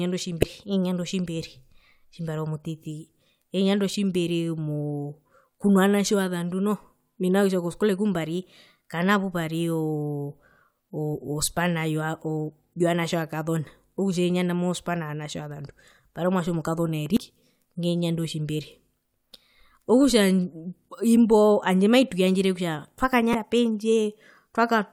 otjimbere eenyanda otjimbere tjimbari omutiti enyanda otjimbere mo kuno vanatje ovazandu noho mena rokutja oskole kumbari kana kwari oo ospana yovanatje ovakazona okutja eenyanda mospana yovanatje ovazandu mbari omwatje omukazona eerike ngeenyanda otjimbere okutja imbo handje maituyandjere kutja twakanyanda pendje